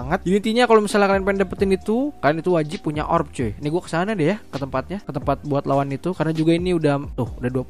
banget jadi intinya kalau misalnya kalian pengen dapetin itu kalian itu wajib punya orb cuy ini gue kesana deh ya ke tempatnya ke tempat buat lawan itu karena juga ini udah tuh udah 20